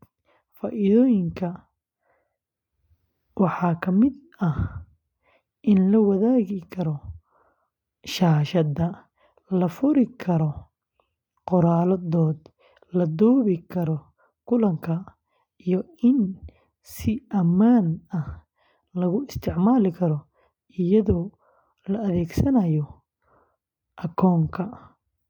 Faa’iidooyinka waxaa ka mid ah in la wadaagi karo shaashadda, la furi karo qoraallo dood, la duubi karo kulanka, iyo in si ammaan ah lagu isticmaali karo iyadoo la adeegsanayo akoonka.